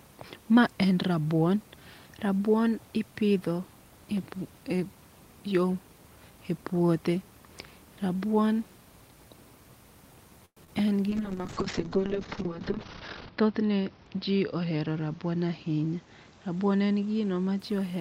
Ma en rabuon. Rabuon ipidho epuothe. Rabuon en gino ma kosegol e puodho rabuon en gino maji ohero ahinya. Rabuon en gino maji ohero